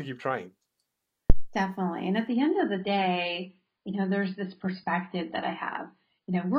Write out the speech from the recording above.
keep trying. Definitely. And at the end of the day, you know, there's this perspective that I have. You know,